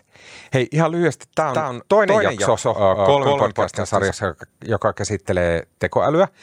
Hei, ihan lyhyesti, tämä on toinen jakso kolmen podcastin sarjassa, joka käsittelee tekoälyä